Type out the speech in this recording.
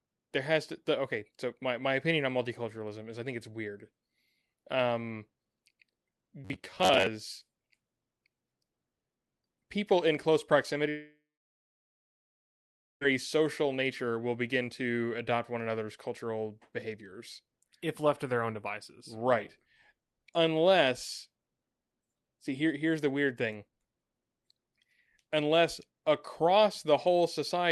there has to. The, okay, so my my opinion on multiculturalism is I think it's weird, um, because people in close proximity very social nature will begin to adopt one another's cultural behaviors if left to their own devices right unless See, here here's the weird thing. Unless across the whole society